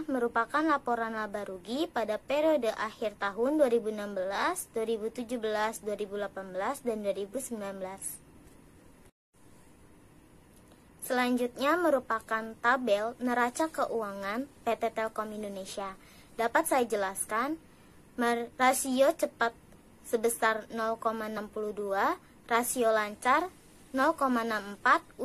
merupakan laporan laba rugi pada periode akhir tahun 2016, 2017, 2018, dan 2019. Selanjutnya merupakan tabel neraca keuangan PT Telkom Indonesia. Dapat saya jelaskan, rasio cepat sebesar 0,62 rasio lancar 0,64,